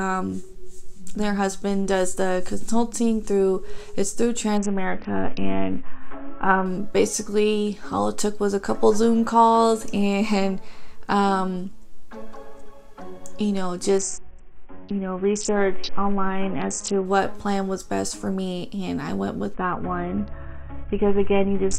um, their husband does the consulting through, it's through Transamerica and um, basically all it took was a couple Zoom calls and um, you know, just you know, research online as to what plan was best for me, and I went with that one because again, you just